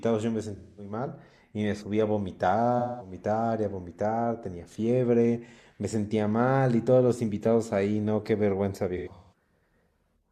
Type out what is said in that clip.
invitados yo me sentí mal y me subí a vomitar, vomitar y a vomitar, tenía fiebre, me sentía mal y todos los invitados ahí, no, qué vergüenza, viejo.